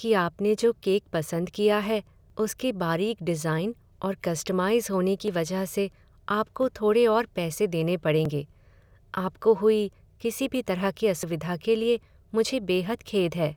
कि आपने जो केक पसंद किया है उसके बारीक डिज़ाइन और कस्टमाइज़ होने की वजह से, आपको थोड़े और पैसे देने पड़ेंगे। आपको हुई किसी भी तरह की असुविधा के लिए मुझे बेहद खेद है।